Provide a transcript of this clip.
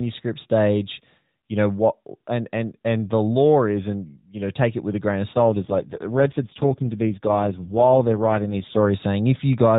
manuscript stage, you know what and and and the law is and you know take it with a grain of salt is like the, redford's talking to these guys while they're writing these stories saying if you guys